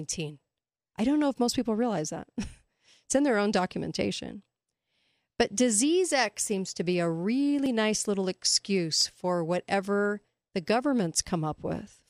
19. I don't know if most people realize that. It's in their own documentation. But disease X seems to be a really nice little excuse for whatever the governments come up with,